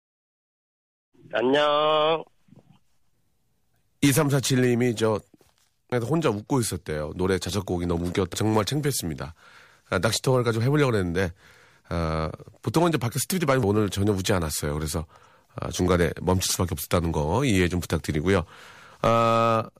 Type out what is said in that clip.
고맙습니다. 안녕. 안녕. 2347님이 저 주차장에서 혼자 웃고 있었대요. 노래 자작곡이 너무 웃겼다고. 정말 창피했습니다. 아, 낚시터을 가지고 해보려고 했는데, 아, 보통은 이제 밖에 스튜디오 많이 오늘 전혀 웃지 않았어요. 그래서 아, 중간에 멈출 수밖에 없었다는 거 이해 좀 부탁드리고요. 아,